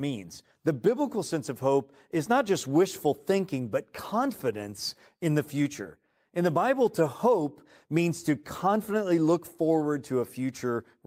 means. The biblical sense of hope is not just wishful thinking, but confidence in the future. In the Bible, to hope means to confidently look forward to a future